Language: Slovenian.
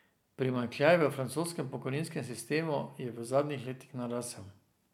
Primanjkljaj v francoskem pokojninskem sistemu je v zadnjih letih narasel.